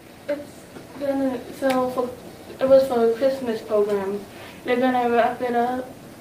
It's gonna, so for, it was for a Christmas program. They're gonna wrap it up